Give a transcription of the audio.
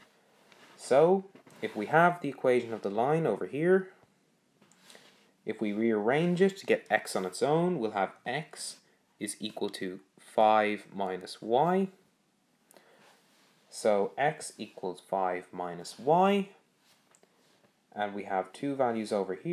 So, if we have the equation of the line over here, if we rearrange it to get x on its own, we'll have x is equal to 5 minus y. So x equals 5 minus y. And we have two values over